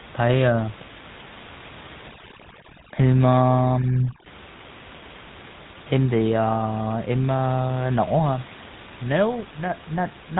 thấy ờ, em ờ, em thì ờ, em ờ, nổ ha nếu nó nó nó